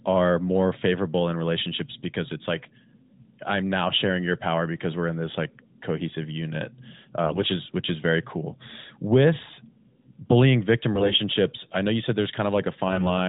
are more favorable in relationships because it's like I'm now sharing your power because we're in this like cohesive unit, uh, which is which is very cool. With bullying victim relationships, I know you said there's kind of like a fine line.